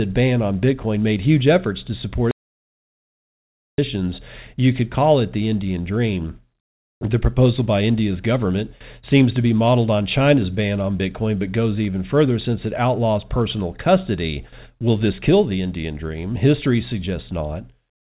ban on Bitcoin made huge efforts to support ambitions. You could call it the Indian dream. The proposal by India's government seems to be modeled on China's ban on Bitcoin, but goes even further since it outlaws personal custody. Will this kill the Indian dream? History suggests not.